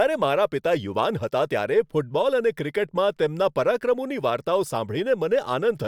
મારા પિતા યુવાન હતા, ત્યારે ફૂટબોલ અને ક્રિકેટમાં તેમના પરાક્રમોની વાર્તાઓ સાંભળીને મને આનંદ